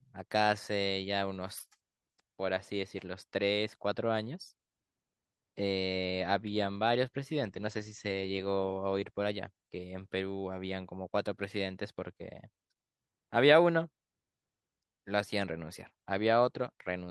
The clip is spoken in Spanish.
Acá hace ya unos, por así decirlo, tres, cuatro años, eh, habían varios presidentes. No sé si se llegó a oír por allá, que en Perú habían como cuatro presidentes porque había uno. lo hacían renunciar. Había otro, renunciaba.